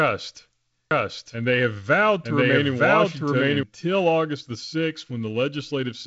arrest. And they have vowed to remain in Washington until August the 6th, when the legislative